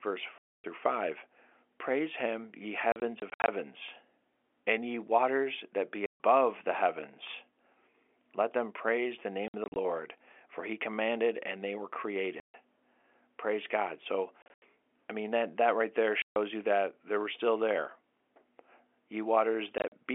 verse 4 through 5 Praise him, ye heavens of heavens, and ye waters that be above the heavens. Let them praise the name of the Lord, for he commanded and they were created. Praise God. So, I mean, that, that right there shows you that they were still there. Ye waters that